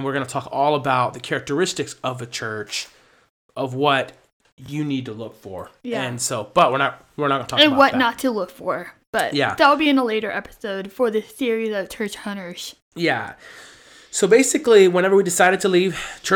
we're going to talk all about the characteristics of a church of what you need to look for. Yeah. And so, but we're not we're not going to talk and about what that. not to look for. But yeah, that'll be in a later episode for the series of church hunters. Yeah. So basically, whenever we decided to leave